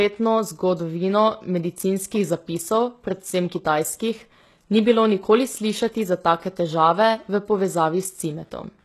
zgodovino medicinskih zapisov, predvsem kitajskih, ni bilo nikoli slišati za take težave v povezavi s cimetom.